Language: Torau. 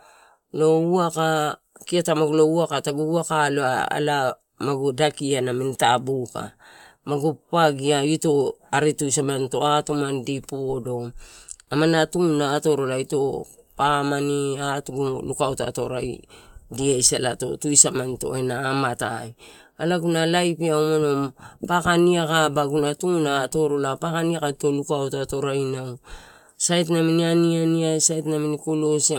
wakam kieta maguio waka, tagu waka aloa ala magu dakia namini ita buka. Magu papadia ito aritusamanito, eitumani di podo amana tu na atorola, pamani, atugu lukauto atoradiasalato, ito ena amatai elae aguna laip ai paka, niaka aiba aguna tu na atorola paka, niaka, dito lukauto atorainau, sait namini anianiai, sait namini kiosi